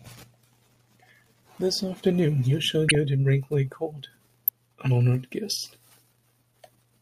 This afternoon you shall go to Brinkley Court, an honoured guest.